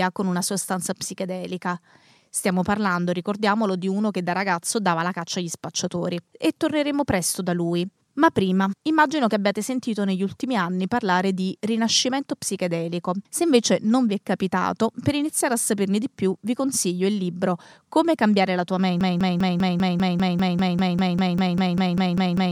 con una sostanza psichedelica? Stiamo parlando, ricordiamolo, di uno che da ragazzo dava la caccia agli spacciatori. E torneremo presto da lui. Ma prima, immagino che abbiate sentito negli ultimi anni parlare di rinascimento psichedelico. Se invece non vi è capitato, per iniziare a saperne di più vi consiglio il libro Come cambiare la tua mente